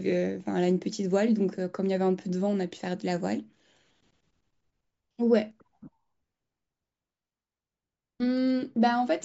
avait, euh, enfin, elle a une petite voile, donc euh, comme il y avait un peu de vent, on a pu faire de la voile. Ouais. Hum, bah en fait,